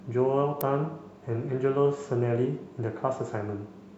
Joel Tan and Angelo Sanelli in the class assignment